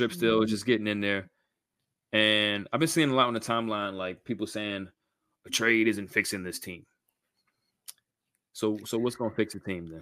still mm-hmm. just getting in there. And I've been seeing a lot on the timeline, like people saying a trade isn't fixing this team. So so what's gonna fix the team then?